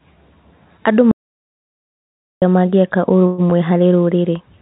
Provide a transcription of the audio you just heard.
Andũ mangĩaka ũrũmwe harĩ rũrĩrĩ.